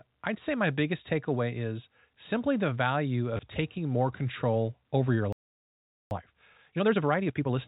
I'd say my biggest takeaway is simply the value of taking more control over your life. You know, there's a variety of people listening